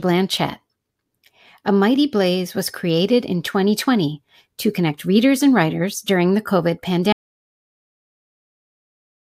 Blanchet. A Mighty Blaze was created in 2020 to connect readers and writers during the COVID pandemic